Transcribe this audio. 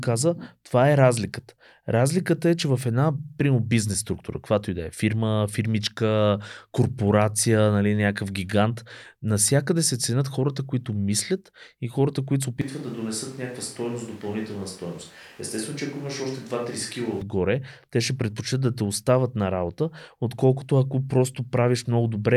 каза. Това е разликата. Разликата е, че в една, прямо бизнес структура, каквато и да е, фирма, фирмичка, корпорация, нали, някакъв гигант, насякъде се ценят хората, които мислят и хората, които се опитват да донесат някаква стойност, допълнителна стойност. Естествено, че ако имаш още 2-3 скила отгоре, те ще предпочитат да те остават на работа, отколкото ако просто правиш много добре